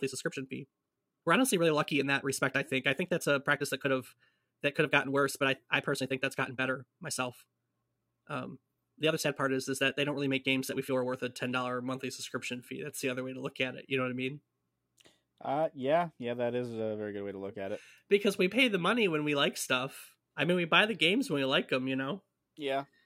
subscription fee? We're honestly really lucky in that respect. I think. I think that's a practice that could have that could have gotten worse, but I I personally think that's gotten better myself. Um, the other sad part is is that they don't really make games that we feel are worth a ten dollar monthly subscription fee. That's the other way to look at it. You know what I mean? Uh, yeah, yeah, that is a very good way to look at it. Because we pay the money when we like stuff. I mean, we buy the games when we like them, you know. Yeah.